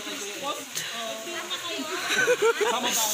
Sama ba ako